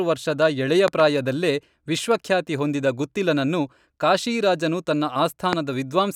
ವರ್ಷದ ಎಳೆಯ ಪ್ರಾಯದಲ್ಲೇ ವಿಶ್ವಖ್ಯಾತಿ ಹೊಂದಿದ ಗುತ್ತಿಲನನ್ನು ಕಾಶೀ ರಾಜನು ತನ್ನ ಆಸ್ಥಾನದ